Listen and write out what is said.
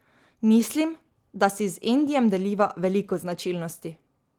Mislim, da si z Endijem deliva veliko značilnosti.